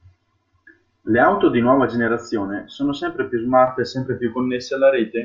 Le auto di nuova generazione sono sempre più smart e sempre più connesse alla rete?